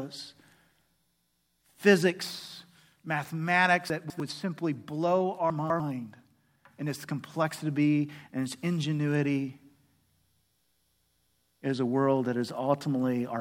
physics, mathematics that would simply blow our mind in its complexity and its ingenuity. Is a world that is ultimately our